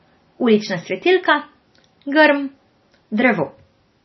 Ulična svetilka, grm, drevo.